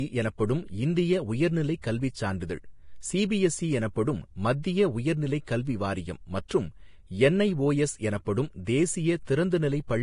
எனப்படும் இந்திய உயர்நிலைக் கல்வி சான்றிதழ் , சிபிஎஸ்இ எனப்படும் மத்திய உயர்நிலைக் கல்வி வாரியம் மற்றும் என்ஐஒஎஸ் எனப்படும் தேசிய திறந்தநிலைப்